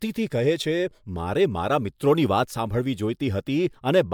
અતિથી કહે છે, મારે મારા મિત્રોની વાત સાંભળવી જોઈતી હતી અને